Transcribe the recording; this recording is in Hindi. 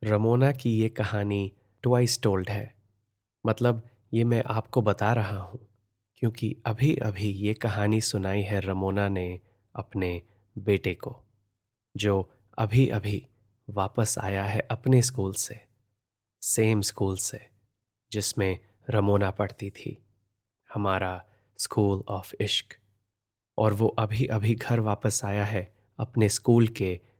रमोना की ये कहानी ट्वाइस टोल्ड है मतलब ये मैं आपको बता रहा हूँ क्योंकि अभी अभी ये कहानी सुनाई है रमोना ने अपने बेटे को जो अभी अभी वापस आया है अपने स्कूल से सेम स्कूल से जिसमें रमोना पढ़ती थी हमारा स्कूल ऑफ इश्क और वो अभी अभी घर वापस आया है अपने स्कूल के